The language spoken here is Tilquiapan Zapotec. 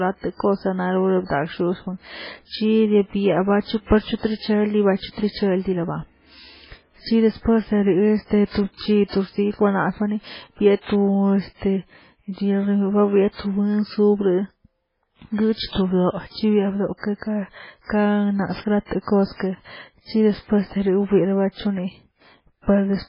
late kosana lora bdaxon, chibidie bachup chutrecheli chutrecheldila, chi después tachiratu che to xsil wan aswani to este torerebianto ansobre guch to bew yuya bdokeꞌ ka- ka nasgrate broskə chi después de wbiera bachone par despue